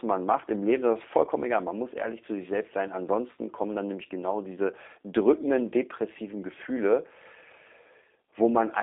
man macht im Leben, das ist vollkommen egal. Man muss ehrlich zu sich selbst sein. Ansonsten kommen dann nämlich genau diese drückenden, depressiven Gefühle, wo man